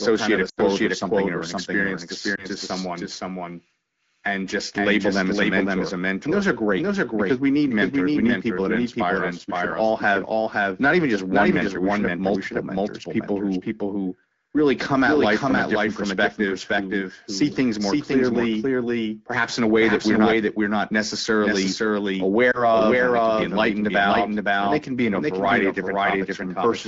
they'll kind of associate a quote or something or an experience to, to someone and just label them as a mentor. And those are great because we need mentors. We need people that inspire us. We should all have not even just one mentor, we should have multiple mentors, people who really come at life from a different perspective, who see things more clearly, perhaps in a way that we're not necessarily aware of and we can be enlightened about. And they can be in a variety of different topics from personal